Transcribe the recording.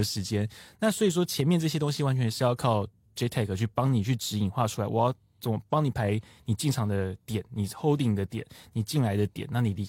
时间。那所以说，前面这些东西完全是要靠 JTAG 去帮你去指引画出来。我要怎么帮你排你进场的点，你 holding 的点，你进来的点，那你离